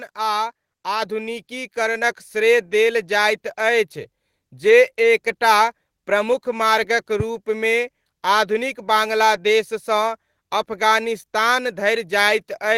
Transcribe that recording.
आ आधुनिकीकरणक श्रेय देल जाइत अछि जे एक टा प्रमुख मार्गक रूपमे आधुनिक बाङ्ग्लादेशसँ अफगानिस्तान धरि जाइत